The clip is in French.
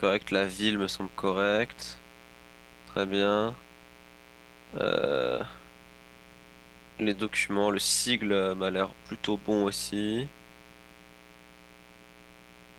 correct, la ville me semble correcte. Très bien. Euh, les documents, le sigle euh, m'a l'air plutôt bon aussi.